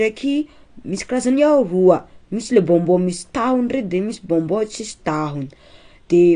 ndraiky misy karazagny aroa, misy le bonbon le misy tahony regny de misy bonbon le tsisy tahony, de